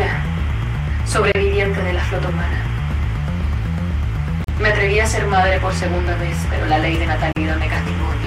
Irina, sobreviviente de la flota humana. Me atreví a ser madre por segunda vez, pero la ley de natalidad me castigó